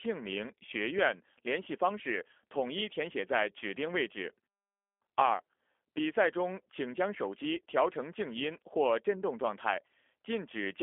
姓名、学院、联系方式统一填写在指定位置。二、比赛中请将手机调成静音或震动状态，禁止交